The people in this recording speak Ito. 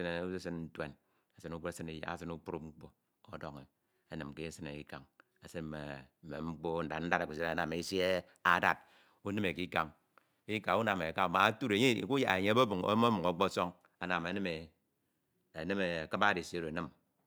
esine usesin ntuen, nte owu ekpesin iyak esin kpukpru mkpo odone, enime esine ke ikan esin mme mkpo ndad ndad esidade eneme isie adad unime ke ikañ mak otudo, kuyak e enye onomoño okposọñ anam enim ekubade esi oro enim,